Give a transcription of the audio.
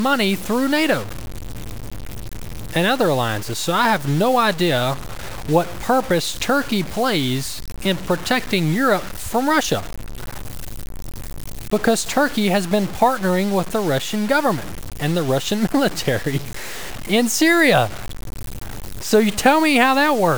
money through NATO and other alliances. So I have no idea what purpose Turkey plays in protecting Europe from Russia. Because Turkey has been partnering with the Russian government and the Russian military in Syria. So you tell me how that